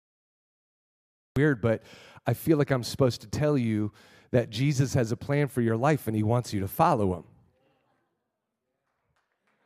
weird, but I feel like I'm supposed to tell you that Jesus has a plan for your life and he wants you to follow him.